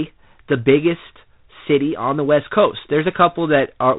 the biggest city on the West Coast. There's a couple that are,